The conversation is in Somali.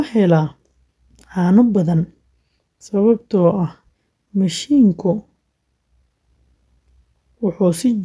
helaa caano badan sababtoo ah mishiinku wuxuu si